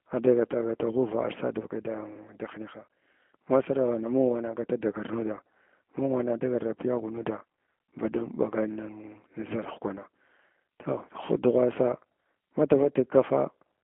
ardagat da gata ghuva arsa dvaka dab da hineha ma saraghana mung wana gata dakat nuda baɗum bagan ni niʒarah kwana toh dughwasa ma tava tig kafa